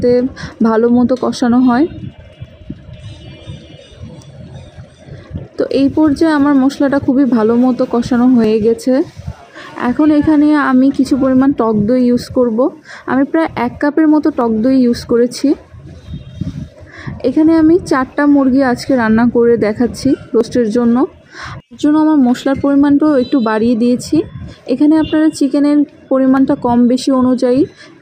ভালো মতো কষানো হয় তো এই পর্যায়ে আমার মশলাটা খুবই ভালো মতো কষানো হয়ে গেছে এখন এখানে আমি কিছু পরিমাণ টক দই ইউজ করব আমি প্রায় এক কাপের মতো টক দই ইউজ করেছি এখানে আমি চারটা মুরগি আজকে রান্না করে দেখাচ্ছি রোস্টের জন্য জন্য আমার মশলার পরিমাণটাও একটু বাড়িয়ে দিয়েছি এখানে আপনারা চিকেনের পরিমাণটা কম বেশি অনুযায়ী